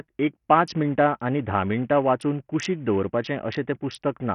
एक पांच मिणटां आनी धा मिणटां वाचून कुशीक दवरपाचें अशें तें पुस्तक ना.